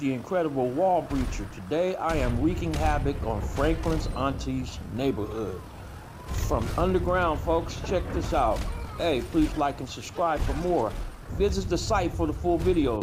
the incredible wall breacher. Today I am wreaking havoc on Franklin's auntie's neighborhood. From underground, folks, check this out. Hey, please like and subscribe for more. Visit the site for the full video.